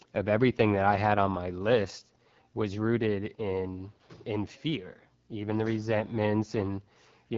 of everything that I had on my list was rooted in in fear, even the resentments and you